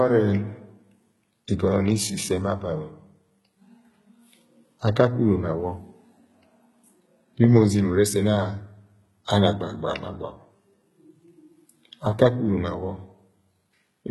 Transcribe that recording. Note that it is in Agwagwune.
ware igọnọ ni si se ma babọri aka kẹ uromo amọ yẹ umu zimi urẹ sẹ nọ ana gbala, gbala ma gwa awo̱ akakẹ urom awọ